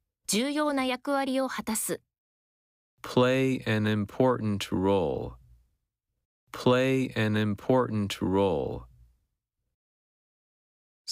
Play an important role. Play an important role.